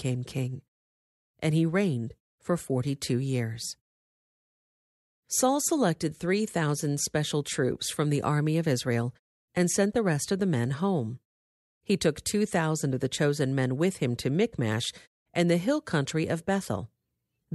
became king, and he reigned for 42 years. Saul selected 3,000 special troops from the army of Israel and sent the rest of the men home. He took 2,000 of the chosen men with him to Michmash and the hill country of Bethel.